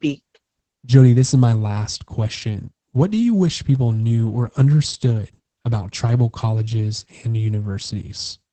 be. Jodi, this is my last question. What do you wish people knew or understood about tribal colleges and universities?